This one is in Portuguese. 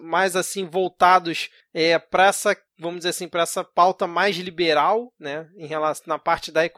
mais assim voltados é, para essa, vamos dizer assim, para essa pauta mais liberal, né, em relação na parte da